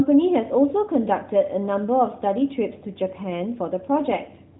company has also conducted a number of study trips to Japan for the project